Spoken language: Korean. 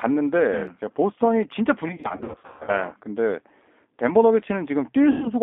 봤는데 음. 보스턴이 진짜 분위기가 안 좋았잖아요. 네. 근데 덴버 너게츠는 지금 뛸 선수가